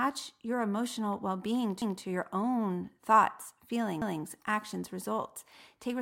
attach your emotional well being to your own thoughts, feelings, actions, results. Take